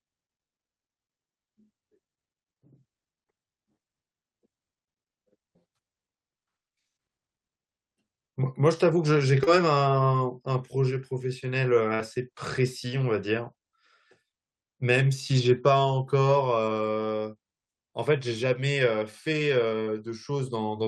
Moi, moi, je t'avoue que je- j'ai quand même un, un projet professionnel euh, assez précis, on va dire. Même si j'ai pas encore euh, En fait, j'ai jamais euh, fait euh, de choses dans, dans